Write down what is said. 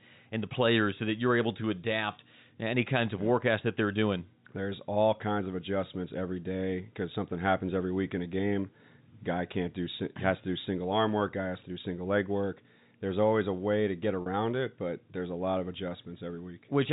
and the players so that you're able to adapt any kinds of workouts that they're doing? There's all kinds of adjustments every day because something happens every week in a game. Guy can't do has to do single arm work. Guy has to do single leg work there's always a way to get around it, but there's a lot of adjustments every week. Which